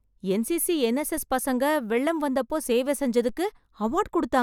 NCC, NSS பசங்க வெள்ளம் வந்தப்போ சேவை செஞ்சதுக்கு, அவார்ட்